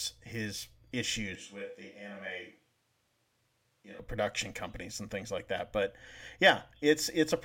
his issues with the anime, you know, production companies and things like that. But yeah, it's it's a